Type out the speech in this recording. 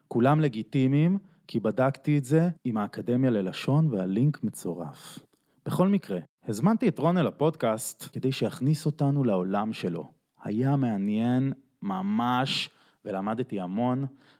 כולם לגיטימיים, כי בדקתי את זה עם האקדמיה ללשון והלינק מצורף. בכל מקרה, הזמנתי את רון אל הפודקאסט כדי שיכניס אותנו לעולם שלו. היה מעניין ממש, ולמדתי המון.